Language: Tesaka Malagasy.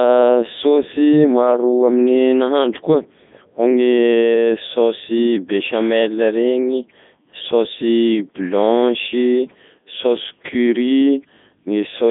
saosy maro amin'ny nahandro koa ao gne saosy bechamel regny, saosy blanchy, saosy curry, gne